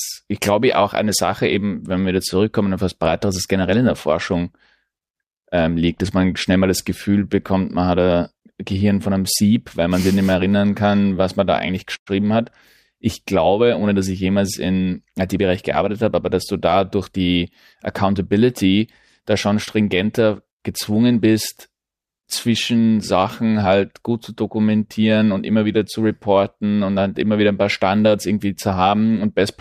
ich glaube auch eine Sache eben, wenn wir da zurückkommen auf was Breiteres, ist generell in der Forschung ähm, liegt, dass man schnell mal das Gefühl bekommt, man hat ein Gehirn von einem Sieb, weil man sich nicht mehr erinnern kann, was man da eigentlich geschrieben hat. Ich glaube, ohne dass ich jemals im IT-Bereich gearbeitet habe, aber dass du da durch die Accountability da schon stringenter gezwungen bist, zwischen Sachen halt gut zu dokumentieren und immer wieder zu reporten und dann immer wieder ein paar Standards irgendwie zu haben und Best